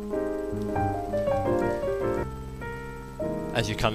As you come